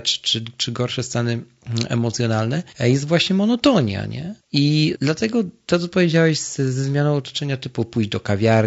czy, czy, czy gorsze stany mm, emocjonalne, e, jest właśnie monotonia, nie? I dlatego to, co powiedziałeś ze zmianą otoczenia typu pójść do kawiarni,